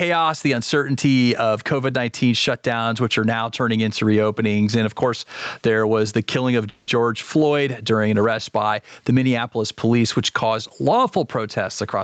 chaos, the uncertainty of COVID 19 shutdowns, which are now turning into reopenings, and of course, there was the killing of George Floyd during an arrest by the Minneapolis police, which caused lawful protests across